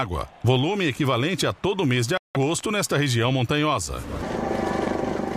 água, volume equivalente a todo o mês de agosto nesta região montanhosa.